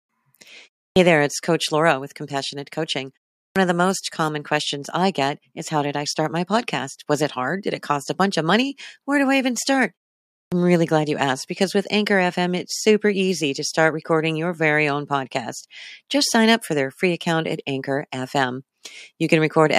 Hey there, it's Coach Laura with Compassionate Coaching. One of the most common questions I get is How did I start my podcast? Was it hard? Did it cost a bunch of money? Where do I even start? I'm really glad you asked because with Anchor FM, it's super easy to start recording your very own podcast. Just sign up for their free account at Anchor FM. You can record